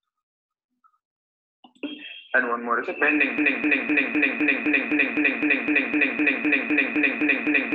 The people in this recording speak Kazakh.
Thank you. and one more is a bending